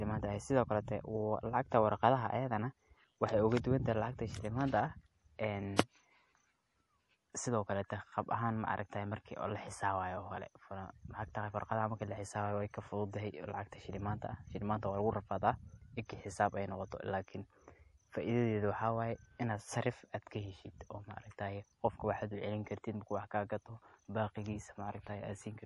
haysato, sido kale lacagta warqadaha ayadana waxeey ooga duban tahay lacagta shilimaanta, marka laxisaabayo waay ka fududahay lacagta shilimaanta, shilimaanta waa lagu rafaada marki aay xisaab noqoto, lakin faidadeeda waxaa waye inaad sarif kaheshid oo maaragtaye qofka wax aad ucelin kartid markuu wax kaa gato baaqigiisa aad siini